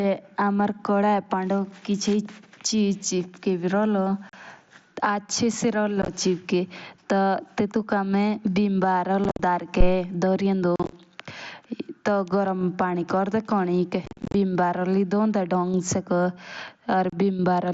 हमारे कोडाया पंडो जे किचे चिज़ चिपके बी रोलो आचे से रोलो चिपटी टू टेटुक हामे बिमदार होलो धारके धरियेन्डो तो गरम पानी कोर्डे कोनिक या बिम्बारो लेई धोयी पो कोरटे ते धांग से